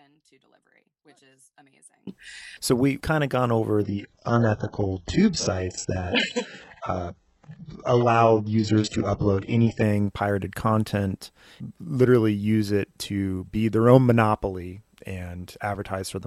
So we've kind of gone over the unethical tube sites that uh, allow users to upload anything, pirated content, literally use it to be their own monopoly and advertise for